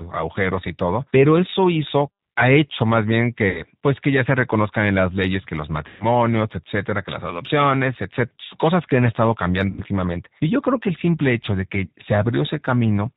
agujeros y todo, pero eso hizo ha hecho más bien que, pues que ya se reconozcan en las leyes que los matrimonios, etcétera, que las adopciones, etcétera, cosas que han estado cambiando últimamente. Y yo creo que el simple hecho de que se abrió ese camino,